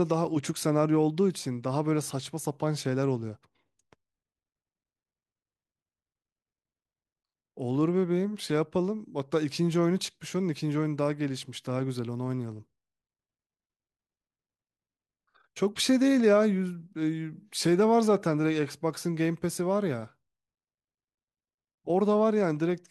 daha uçuk senaryo olduğu için daha böyle saçma sapan şeyler oluyor. Olur bebeğim şey yapalım. Hatta ikinci oyunu çıkmış onun ikinci oyun daha gelişmiş daha güzel onu oynayalım. Çok bir şey değil ya. Yüz, e, şeyde var zaten direkt Xbox'ın Game Pass'i var ya. Orada var yani direkt